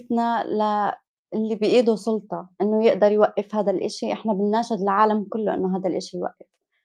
رسالتنا ل اللي بايده سلطه انه يقدر يوقف هذا الاشي احنا بنناشد العالم كله انه هذا الاشي يوقف